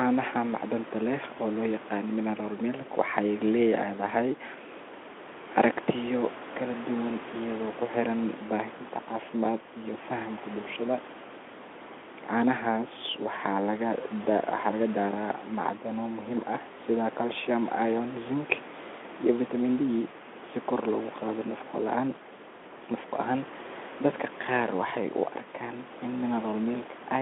caanaha macdanta leh ee loo yaqaan mineral milk waxay leedahay aragtiyo kala duwan iyadoo ku xiran baahida caafimaad iyo fahamka bulshada. Caanahaas waxaa lagu daraa macdano muhiim ah sida calcium, iron, zinc, iyo vitamin D si kor loogu qaado nafaqo ahaan. Dadka qaar waxay u arkaan in mineral milk ay